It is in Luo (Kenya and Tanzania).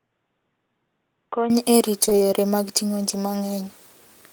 Kony e rito yore mag ting'o ji mang'eny.